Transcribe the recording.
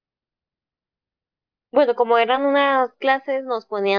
Bueno, como eran unas clases, nos ponían